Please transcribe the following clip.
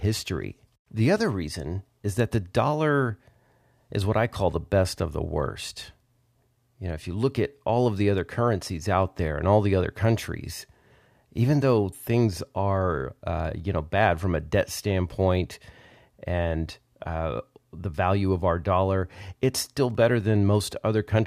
history. The other reason is that the dollar is what I call the best of the worst. You know, if you look at all of the other currencies out there and all the other countries, even though things are uh, you know bad from a debt standpoint and uh, the value of our dollar, it's still better than most other countries